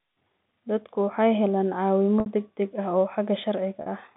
Dadku waxay helaan caawimo degdeg ah oo xagga sharciga ah.